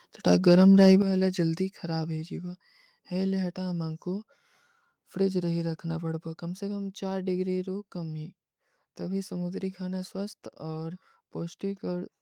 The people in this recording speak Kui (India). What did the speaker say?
ଜଟା ଗରମ ରହା ହୈ, ହୈଲେ ଜଲ୍ଦୀ ଖରାବ ହୈ ଜୀଵା। ହୈଲେ ହୈ ତା ଆମାଂକୋ ଫ୍ରେଜ ରଖନା ପଡବା। କମସକମ ଚାର ଡିଗରୀ ରୂ କମ ହୈ। ତଭୀ ସମୁଦ୍ରୀ ଖାନା ସଵସ୍ତ ଔର ପଷ୍ଟିକ ଔର